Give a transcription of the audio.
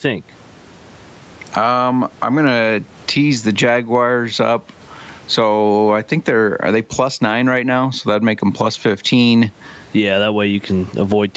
think um i'm gonna tease the jaguars up so i think they're are they plus nine right now so that'd make them plus 15 yeah that way you can avoid